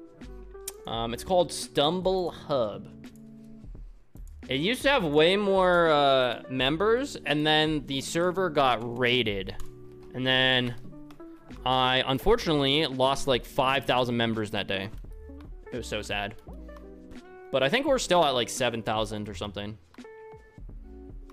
Um, it's called Stumble Hub. It used to have way more uh, members, and then the server got raided. And then I unfortunately lost like 5,000 members that day. It was so sad. But I think we're still at like 7,000 or something.